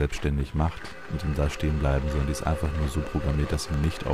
selbstständig macht mit dem da stehen bleiben, sondern die ist einfach nur so programmiert, dass sie nicht auf